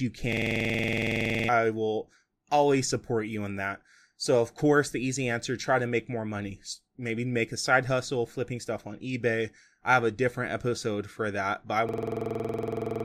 you can I will always support you in that. So, of course, the easy answer try to make more money. Maybe make a side hustle, flipping stuff on eBay. I have a different episode for that, but I